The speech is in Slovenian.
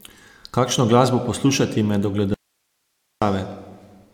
Kakšno glasbo poslušati med ogledovanjem razstave?